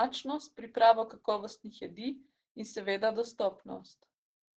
domačnost, pripravo kakovostnih jedi in seveda dostopnost.